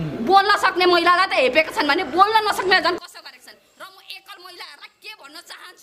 बोल्न सक्ने महिलालाई त हेपेको छन् भने बोल्न नसक्ने झन् कसो गरेका छन् र म एकल महिलाहरूलाई के भन्न चाहन्छु